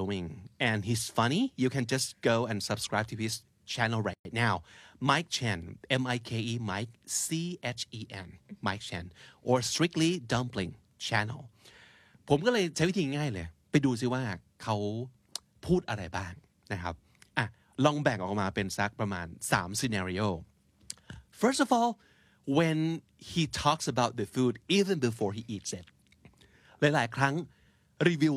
doing and he's funny. You can just go and subscribe to his channel right now. Mike Chen, M I K E Mike C H E N, Mike Chen, or Strictly Dumpling Channel. ผมก็เลยใช้วิธีง่ายเลย ไปดูซิว่าเขาพูดอะไรบ้างนะครับอ่ะลองแบ่งออกมาเป็นสักประมาณ3 scenario first of all when he talks about the food even before he eats it หลายๆครั้งรีวิว